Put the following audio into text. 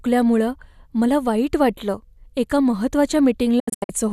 चुकल्यामुळं मला वाईट वाटलं, एका महत्त्वाच्या मीटिंगला जायचं